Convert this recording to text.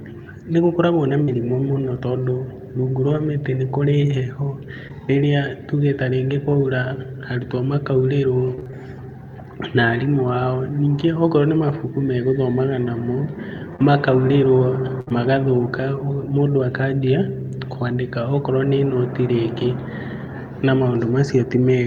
nĩgũkoragwo na mĩrimũ mũno tondũ rungu rwa mĩtĩ nĩ kũrĩ heho, rĩrĩa tuge ta rĩngĩ kwaura, arutwo makurĩrwo na arimũ ao. Ningĩ okorwo nĩ mabuku megũthomaga namo, makaurĩrwo magathũka mũndũ akanjia kwandĩka okorwo nĩ note i rĩngĩ, na maũndũ macio ti mega